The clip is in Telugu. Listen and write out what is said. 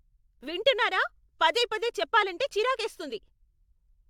వింటున్నారా? పదే పదే చెప్పాలంటే చిరాకేస్తుంది!